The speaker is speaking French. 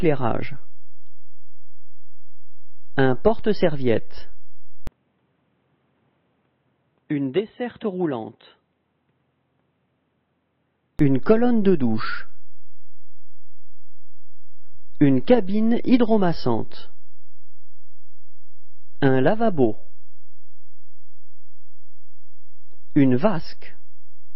éclairage, un porte-serviette, une desserte roulante, une colonne de douche, une cabine hydromassante, un lavabo, une vasque,